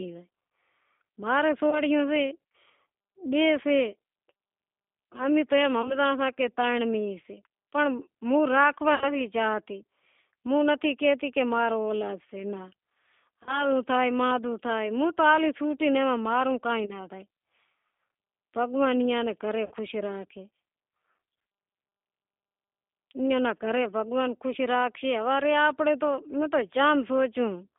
نیں، ماں روں سوریوں سے امیں تو ہمزاساں پنڑ ہوں راکھوا نتھی چاہتی، ہوں نتھی کہتی کہ مادہو تھے ماں رو کائیں ناں تھائے ماں رو اولاد سے، ہال تھایئاں نی بھگوان خوش راکھے ہوارے آنپڑے تو جام سوچوں،